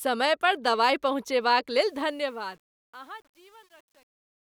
समय पर दवाई पहुँचयबाक लेल धन्यवाद। अहाँ जीवन रक्षक छी।